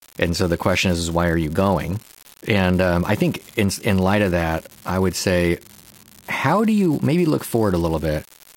And so the question is, is why are you going? And um, I think in, in light of that, I would say, how do you maybe look forward a little bit